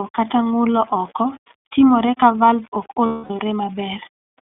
kata ng�ulo oko, timore ka valv ok olorore maber.